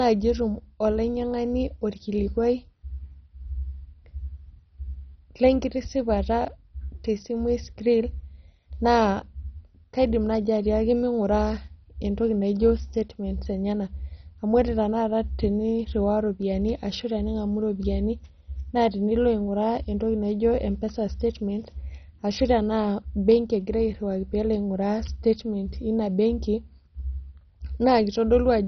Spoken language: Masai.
naaji etum olainyiang'ani orkilikuai lenkitisipata tesimu e Skrill naa kaidim naaji atiaki ming'ura entoki naijio statements enyenak amu ore tenaata teni rriwaa iropiani ashu tening'amu iropiani naa tinilo aing'uraa entoki naijio mpesa statements ashu tenaa benki egirae airriwaki peelo airriwaa statement ina benki naa kitodolu ajo